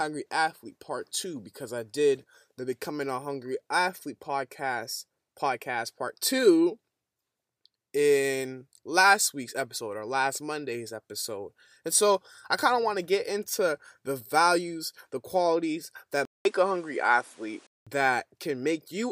Hungry Athlete Part 2 because I did the Becoming a Hungry Athlete podcast podcast part 2 in last week's episode or last Monday's episode. And so I kind of want to get into the values, the qualities that make a hungry athlete, that can make you